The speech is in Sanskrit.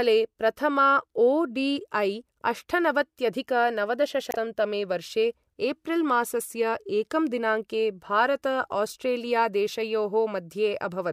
प्रथमा ओ.डि.ऐ. अष्टनवत्यधिक नवदशशतं तमे वर्षे एप्रिल् मासस्य एकं दिनाङ्के भारत आस्ट्रेलिया देशयोः मध्ये अभवत्।